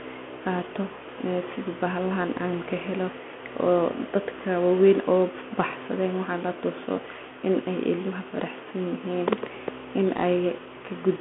qato ee sidi bahalahan ankahelo, oo dadka waweyn oo baxsaden waxaan latuso in ilmaha baxsayihin